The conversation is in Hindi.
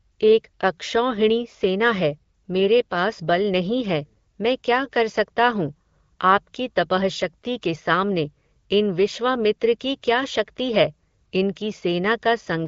एक अक्षौहिणी सेना है, मेरे पास बल नहीं है, मैं क्या कर सकता हूँ, आपकी तपःशक्ति के सामने, इन विश्वामित्र की क्या शक्ति है, इनकी सेना का संघार